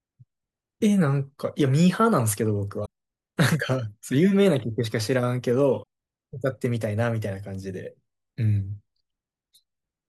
え、なんか、いや、ミーハーなんですけど、僕なんか、そう有名な曲しか知らんけど、歌ってみたいな、みたいな感じで。うん。